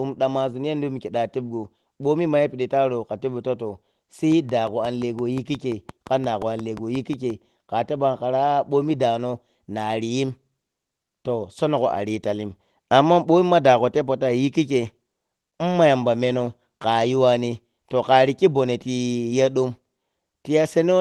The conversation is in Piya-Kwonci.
umm ɗamrazun yanda wo mikkye iyi ɗa tepgho boni ma yapiɗi tarow si dagho an lehgho y iyi khikkyeyi khra tebani khara a’a boni dano nari yim, to bomin ma dago teppow la khiyi khikkyeyi imma yamba me now kha yuwani to khari khi bonneh liya dom tiya seneh wo